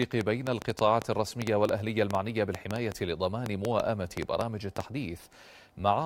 بين القطاعات الرسمية والأهلية المعنية بالحماية لضمان موائمة برامج التحديث مع